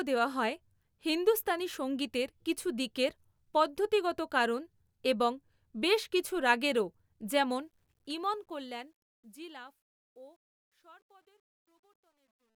দেওয়া হয় হিন্দুস্তানি সঙ্গীতের কিছু দিকের পদ্ধতিগতকরণ এবং বেশ কিছু রাগেরও যেমন ইমন কল্যাণ, জিলাফ ও সর্পদের প্রবর্তনের জন্য।